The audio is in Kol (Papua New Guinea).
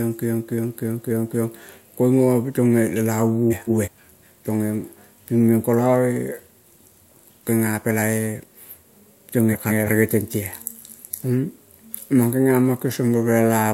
kegiong, koing omo peleng lelavu buove tong-en ping neng kolo-e genga pela-e tong ei karege tente ah. Mang genga ma soboio pela lelavu.